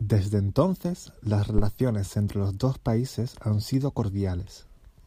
Desde entonces, las relaciones entre los dos países han sido cordiales.